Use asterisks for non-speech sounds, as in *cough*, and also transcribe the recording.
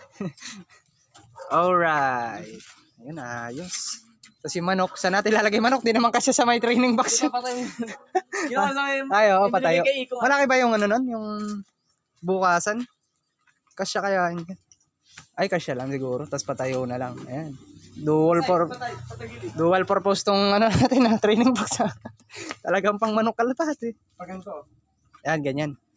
*laughs* Alright. Ayun, ayos. Tapos yung manok, saan natin lalagay manok? Di naman kasi sa may training box yun. Patay. *laughs* Ginawa patay. akin. Ay, oo, ba yung ano nun? Yung bukasan? Kasya kaya yun. Ay, kasya lang siguro. Tapos patayo na lang. Ayan. Dual for dual purpose tong ano natin na ah, training box. Ah. *laughs* Talagang pang manok kalapat eh. Pag ganito. Ayan, ganyan.